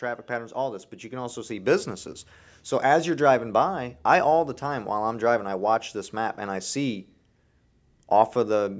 traffic patterns, all this, but you can also see businesses. So as you're driving by, I all the time while I'm driving, I watch this map and I see off of the